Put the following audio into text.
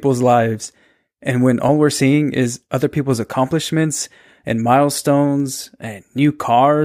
people's lives. And when all we're seeing is other people's accomplishments and milestones and new cars